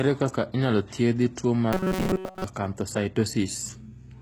Ere kaka inyalo thiethi tuo mar neuroacanthocytosis ?